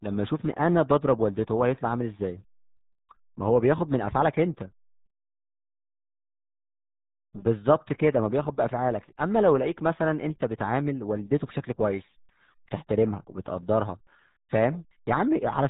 لما يشوفني أنا بضرب والدته هو هيطلع عامل إزاي؟ ما هو بياخد من أفعالك أنت بالظبط كده ما بياخد بافعالك اما لو لقيك مثلا انت بتعامل والدته بشكل كويس بتحترمها وبتقدرها فاهم يا عم على